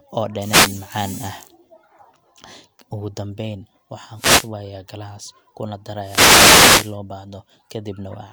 oo dhanaan macaan leh. Ugu dambeyn, waxaan ku shubaa galaas, ku darayaa baraf haddii loo baahdo, kadibna waan